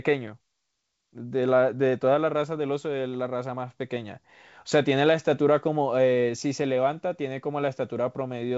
pequeño. De la, de todas las razas del oso es la raza más pequeña. O sea, tiene la estatura como, eh, si se levanta, tiene como la estatura promedio